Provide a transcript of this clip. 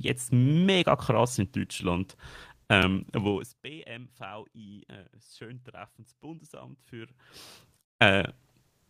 jetzt mega krass in Deutschland, ähm, wo das BMVI, äh, schön treffendes Bundesamt für äh,